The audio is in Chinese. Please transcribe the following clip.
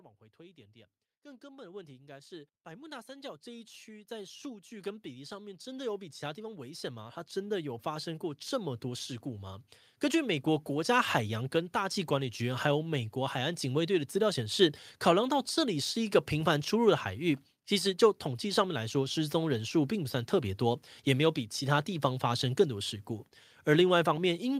往回推一点点。更根本的问题应该是，百慕大三角这一区在数据跟比例上面，真的有比其他地方危险吗？它真的有发生过这么多事故吗？根据美国国家海洋跟大气管理局，还有美国海岸警卫队的资料显示，考量到这里是一个频繁出入的海域。其实就统计上面来说，失踪人数并不算特别多，也没有比其他地方发生更多事故。而另外一方面，英